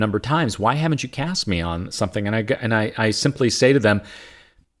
number of times. Why haven't you cast me on something? And I, and I, I simply say to them,